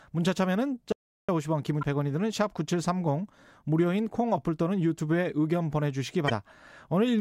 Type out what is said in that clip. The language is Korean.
문자 참여는 짧은 50원, 긴 100원이 드는 샵 9730, 무료인 콩 어플 또는 유튜브에 의견 보내주시기 바랍니다. 오늘